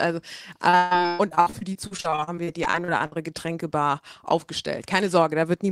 Also, ähm, und auch für die Zuschauer haben wir die ein oder andere Getränkebar aufgestellt. Keine Sorge, da wird